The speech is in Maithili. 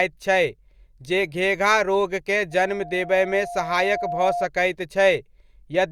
जाइत छै, जे घेङ्घा रोगकेँ जन्म देबयमे सहायक भऽ सकैत छै